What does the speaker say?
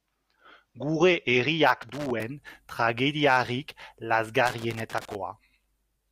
Gure herriak duen tragediarik lazgarrienetakoa.